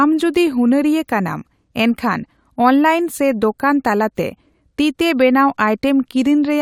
ᱟᱢᱡᱩᱫᱤ ᱦᱩᱱᱟᱹᱨᱤᱭᱟᱹ ᱠᱟᱱᱟᱢ ᱮᱱᱠᱷᱟᱱ ᱚᱱᱞᱟᱭᱤᱱ ᱥᱮ ᱫᱚᱠᱟᱱ ᱛᱟᱞᱟᱛᱮ ᱛᱤᱛᱮᱵᱮᱱᱟᱣ ᱟᱭᱴᱮᱢ ᱠᱤᱨᱤᱧ ᱨᱮᱭᱟᱜ